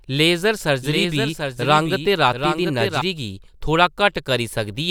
laser surgery बी रंग ते राती दी नज़र गी थोह्‌ड़ा घट्ट करी सकदी